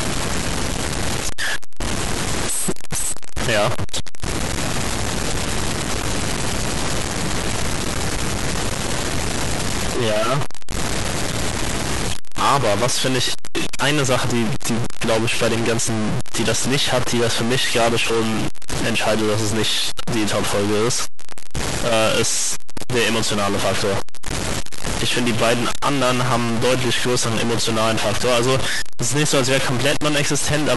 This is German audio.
ja, ja. Aber was finde ich, eine Sache, die, die glaube ich bei dem Ganzen, die das nicht hat, die das für mich gerade schon entscheidet, dass es nicht die Top-Folge ist, äh, ist der emotionale Faktor. Ich finde, die beiden anderen haben einen deutlich größeren emotionalen Faktor. Also, es ist nicht so, als wäre komplett non-existent, aber